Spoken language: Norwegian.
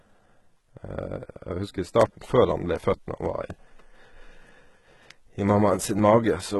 Jeg husker starten før han ble født, når han var i i mammaen sin mage, så